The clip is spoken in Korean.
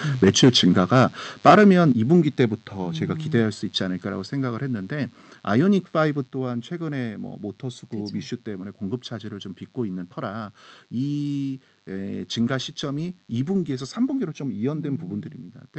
매출 증가가 빠르면 2분기 때부터 제가 음. 기대할 수 있지 않을까라고 생각을 했는데 아이오닉 5 또한 최근에 뭐 모터 수급 그쵸. 이슈 때문에 공급 차질을 좀 빚고 있는 터라 이 에, 증가 시점이 2분기에서 3분기로 좀 이연된 음. 부분들입니다.